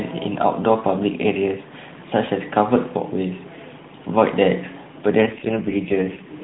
in outdoor public areas such as covered walkways void decks pedestrian bridges